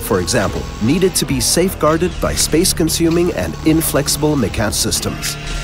for example, needed to be safeguarded by space-consuming and inflexible mechanical systems.